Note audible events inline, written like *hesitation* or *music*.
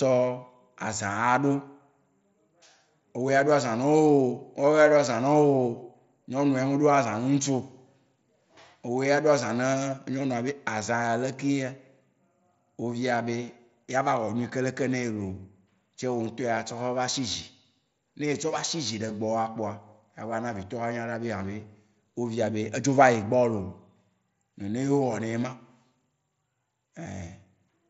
tsɔ azã a ɖo. Ewòe aɖo azã ne wó oo, wóawoe aɖo azã ne wò oo. Nyɔnu ya me ɖona azã ne nutsu oo. Ewòe aɖo azã ne nyɔnua be azã ya lekea, wóvia be wó dza va wɔ nu yike leke ne loo. Tsae wò ŋutɔ atsɔ va sizi. Ne etsɔ va sizi le gbɔwa kpoa agba ana vitɔwó anya ɖa be ɛ be wó via, be edzo va ye gbɔ loo. Nene yeo wɔnae yema. *hesitation*